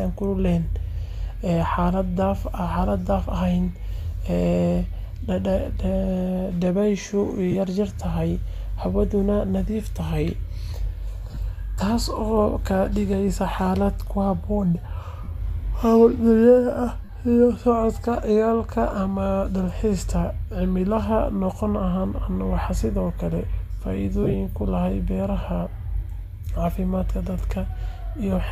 kulayn xad-dhaaf ahayn. Dabaysha yartahay, hawaduna nadiif tahay, taasoo ka dhigaysa xaalad ku habboon hawlo dibadda ah sida socodka, ciyaaraha, ama dalxiiska. Cimilada noocan ah waxay sidoo kale faa’iido u leedahay beeraha, caafimaadka dadka, iyo